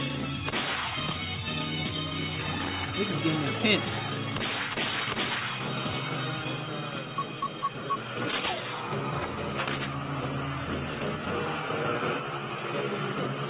This is getting intense.